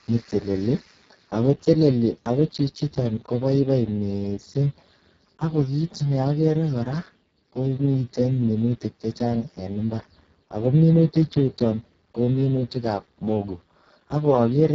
neteleli ako teleli ako chichiton ko baibai missing ako kit ne okere Koraa ko miten minutik che Chang en imbar ako minutik chuton ko minutikab mogo, ak okere